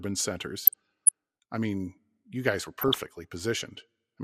urban centers, I mean, you guys were perfectly positioned. I